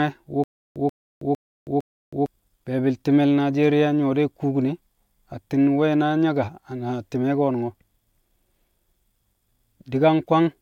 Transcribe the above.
wu̱ be̱e̱bi̱l ti̱me̱l Najeriya nyu̱wo̱ dẹ kubine. Atti̱n we̱ na nyaka a ti̱me̱ ko̱nu̱ngo̱ di̱ ka nkwang.